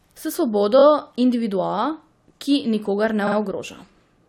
S svobodo individua, ki nikogar ne ogroža.